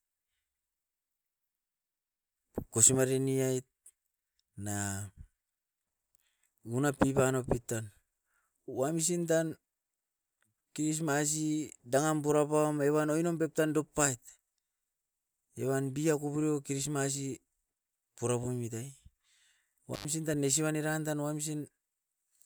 kosimare ni ait na unat pipan apit tan, wamsin tan christmas i dangam purapan evan oinam pep tan dukpait iowan bia kopuroi christmas i purapumit ai. Wamsin tan nesiban eran tan wamsin